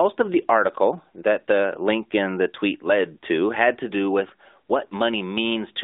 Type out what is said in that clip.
most of the article that the link in the tweet led to had to do with what money means to